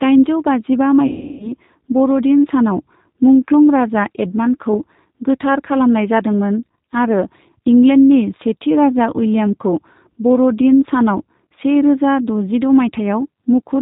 दाइनजौ बाजिबा ब'र'दिन सानाव मुंख्लं राजा एडमान्डखौ गोथार खालामनाय जादोंमोन आरो इंलेन्डनि सेथि राजा उइलियामखौ ब'र'दिन सानाव से रोजा दजिद' मायथाइयाव मुखुद